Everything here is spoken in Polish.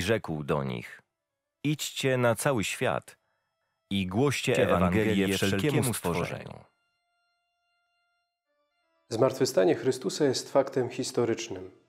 rzekł do nich: Idźcie na cały świat i głoście Ewangelię wszelkiemu stworzeniu. Zmartwychwstanie Chrystusa jest faktem historycznym.